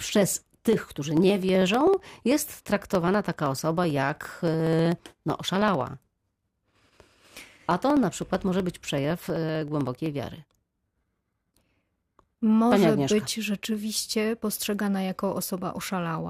przez tych, którzy nie wierzą, jest traktowana taka osoba jak e, no, oszalała. A to na przykład może być przejaw głębokiej wiary. Może być rzeczywiście postrzegana jako osoba oszalała,